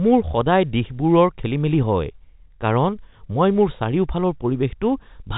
মোৰ সদায় দিশবোৰৰ খেলিমেলি হয় কাৰণ মই মোৰ চাৰিওফালৰ পৰিৱেশটো